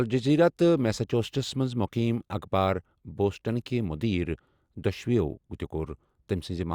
Al Jazeera تہٕ Massachusetts منٛز مقیم اخبار بوسٹنٕکہِ مٗدیر ، دۄشوٕٮ۪و تہِ کوٚر تمہِ سٕنٛزِ